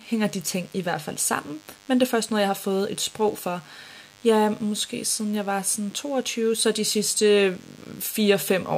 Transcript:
hænger de ting i hvert fald sammen, men det er først noget, jeg har fået et sprog for, ja, måske siden jeg var sådan 22, så de sidste 4-5